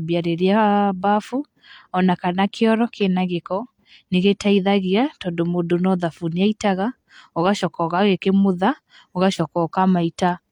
rĩrĩa mbabu ona kana kĩoro kĩna gĩko, nĩ gĩteithagia, tondũ mũndũ no thabuni aitaga, ũgacoka ũgagĩkumutha, ũgacoka ũkamaita